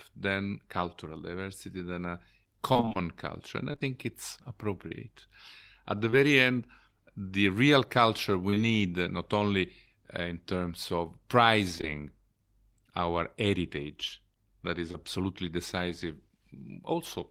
than cultural diversity, than a common culture. And I think it's appropriate. At the very end, the real culture we need, not only uh, in terms of pricing our heritage that is absolutely decisive also